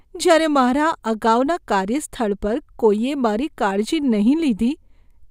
જ્યારે મારા અગાઉના કાર્યસ્થળ પર કોઈએ મારી કાળજી નહીં લીધી